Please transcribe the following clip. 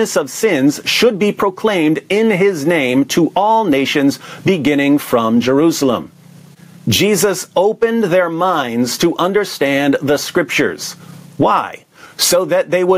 of sins should be proclaimed in his name to all nations, beginning from Jerusalem. Jesus opened their minds to understand the Scriptures. Why? so that they would